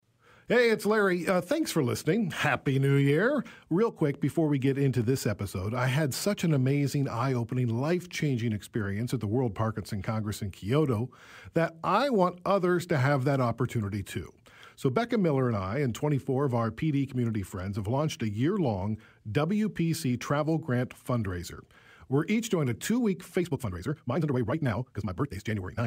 Hey, it's Larry. Uh, thanks for listening. Happy New Year. Real quick, before we get into this episode, I had such an amazing, eye opening, life changing experience at the World Parkinson Congress in Kyoto that I want others to have that opportunity too. So, Becca Miller and I, and 24 of our PD community friends, have launched a year long WPC travel grant fundraiser. We're each doing a two week Facebook fundraiser. Mine's underway right now because my birthday's January 9th.